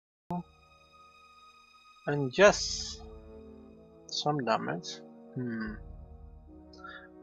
No? and just some damage. Hmm.